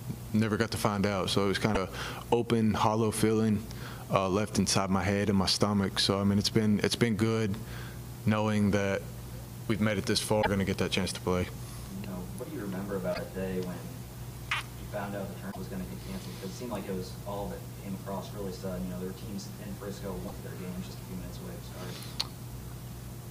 never got to find out. So it was kind a open, hollow feeling uh, left inside my head and my stomach. So I mean, it's been it's been good knowing that we've made it this far going to get that chance to play. You know, what do you remember about that day when you found out the tournament was going to get canceled? Because it seemed like it was all that came across really sudden. You know, there were teams in Frisco for their games just a few minutes away from starting.